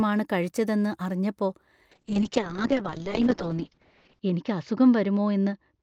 കഴിച്ചതെന്നു അറിഞ്ഞപ്പോ എനിക്ക് ആകെ വല്ലായ്മ തോന്നി . എനിക്ക് അസുഖം വരുമോ എന്ന്